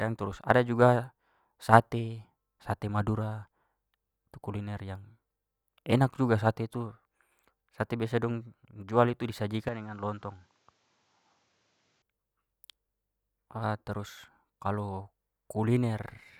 Trus ada juga sate- sate madura itu kuliner yang enak juga sate tu. Sate biasa dong jual itu disajikan dengan lontong. trus kalau kuliner